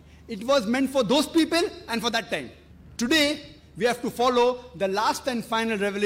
it was meant for those people and for that time. Today, we have to follow the last and final